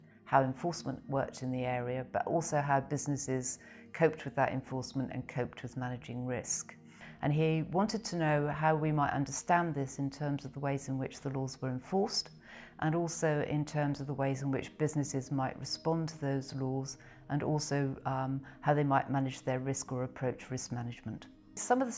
how enforcement worked in the area, but also how businesses coped with that enforcement and coped with managing risk and he wanted to know how we might understand this in terms of the ways in which the laws were enforced and also in terms of the ways in which businesses might respond to those laws and also um, how they might manage their risk or approach risk management. Some of the